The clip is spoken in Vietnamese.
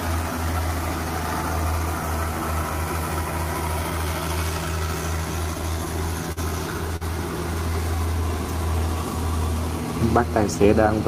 bác tài xế đang